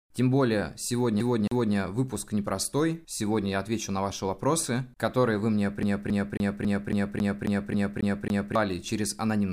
тем более, сегодня выпуск непростой. Сегодня я отвечу на ваши вопросы, которые вы мне присылали через анонимный